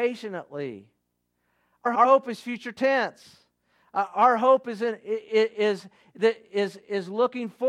patiently. Our hope is future tense. Uh, our hope is, in, is, is, is looking